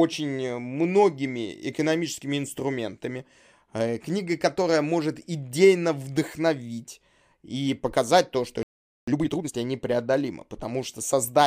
очень многими экономическими инструментами. Э, книга, которая может идейно вдохновить и показать то, что любые трудности, они преодолимы, потому что создать